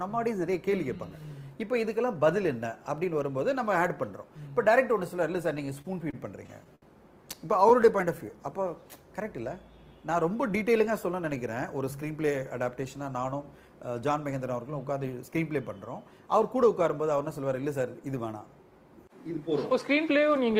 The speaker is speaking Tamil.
நம்ம ஆடியன்ஸ் நிறைய கேள்வி கேட்பாங்க இப்போ இதுக்கெல்லாம் பதில் என்ன அப்படின்னு வரும்போது நம்ம ஆட் பண்ணுறோம் இப்போ டேரக்ட் ஒன்று சொல்லுவார் இல்லை சார் நீங்கள் ஸ்பூன் ஃபீட் பண்ணுறீங்க இப்போ அவருடைய பாயிண்ட் ஆஃப் வியூ அப்போ கரெக்ட் இல்லை நான் ரொம்ப டீட்டெயிலிங்காக சொல்ல நினைக்கிறேன் ஒரு ஸ்க்ரீன் பிளே அடாப்டேஷனாக நானும் ஜான் மகேந்திரன் அவர்களும் உட்காந்து ஸ்க்ரீன் பிளே பண்ணுறோம் அவர் கூட உட்காரும்போது அவர் என்ன சொல்வார் இல்லை சார் இது வேணாம் இது போகிறோம் ஸ்க்ரீன் பிளேயும் நீங்கள்